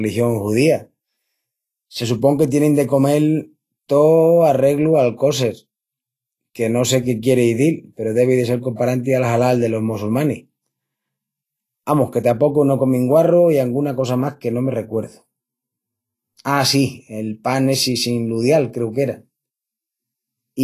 religión judía. Se supon que tienin de comel tó arreglu al kosher, que no sé qué quieri izil, peru devi de sel comparanti al halal delos mossulmanis. Amus, que tapocu no comin guarru i anguna cosa más que no me recuerdu. Á, sí, el pan essi sin ludial creu qu'era.